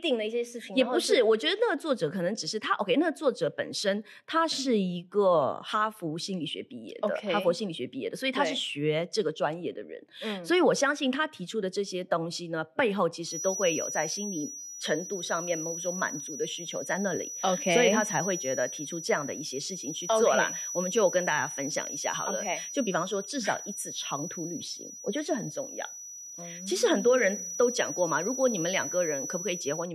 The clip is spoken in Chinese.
定的一些事情？也不是。我觉得那个作者可能只是他 OK，那个作者本身他是一个哈佛心理学毕业的，哈佛心理学毕业的，所以他是学这个专业的人。所以我相信他提出的这些东西呢，背后其实都会有在心理程度上面某种满足的需求在那里。OK，所以他才会觉得提出这样的一些事情去做啦，我们就跟大家分享一下好了，就比方说至少一次长途旅行，我觉得这很重要。其实很多人都讲过嘛，如果你们两个人可不可以结婚，你